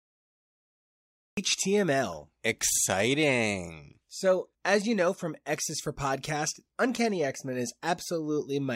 Exciting. So, as you know from X's for Podcast, Uncanny X Men is absolutely my